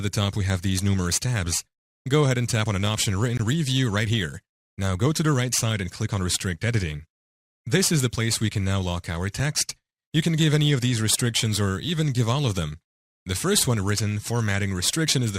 the top, we have these numerous tabs. Go ahead and tap on an option Written Review right here. Now go to the right side and click on Restrict Editing. This is the place we can now lock our text. You can give any of these restrictions or even give all of them. The first one written formatting restriction is the